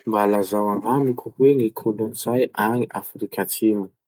Mba lazalazao agnamiko hoe ny kolotsay agny Afrika Atsimo?